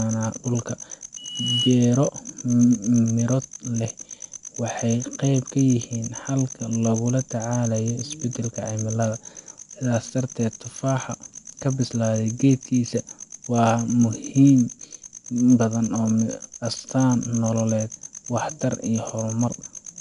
dhulka. Beero miro leh waxay qeyb ka yihiin xalalka lagula tacaalayo isbedbedelka cimilada. Sidaas darteed, tufaax ka bislaaday geedkiisa waa wax ka badan miro waa astaan nololeed, waxtar iyo horumar.